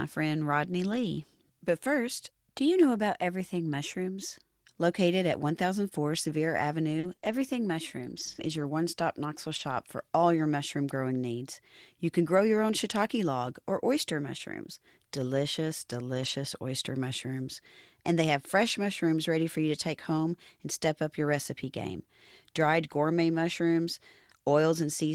friend Rodney Lee. But first, do you know about everything mushrooms? Located at 1004 Sevier Avenue, Everything Mushrooms is your one stop Knoxville shop for all your mushroom growing needs. You can grow your own shiitake log or oyster mushrooms. Delicious, delicious oyster mushrooms. And they have fresh mushrooms ready for you to take home and step up your recipe game. Dried gourmet mushrooms, oils and